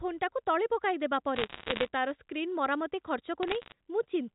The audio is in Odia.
ଫୋନ୍‌ଟାକୁ ତଳେ ପକାଇଦେବା ପରେ, ଏବେ ତା'ର ସ୍କ୍ରିନ୍ ମରାମତି ଖର୍ଚ୍ଚକୁ ନେଇ ମୁଁ